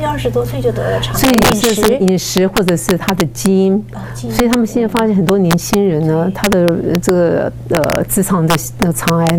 二十多岁就得了肠癌？所以有些是饮食或者是他的基因，所以他们现在发现很多年轻人呢，他的这个呃直肠的那肠癌